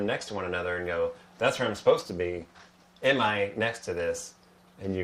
next to one another and go, that's where I'm supposed to be. Am I next to this? And you